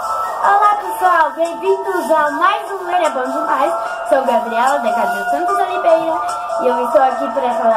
bem-vindos a mais um Erebão Demais. Sou Gabriela da Decadeu Santos Oliveira e eu estou aqui para falar